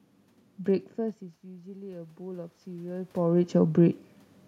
breakfast is usually a bowl of cereal porridge or bread